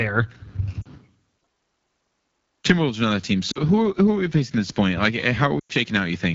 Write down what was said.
fair. Timberwolves are another team. So who who are we facing at this point? Like, eh, how are we shaking out? You think